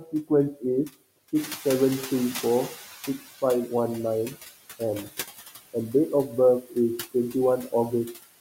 sequence is six seven three four six five one nine M and date of birth is twenty one August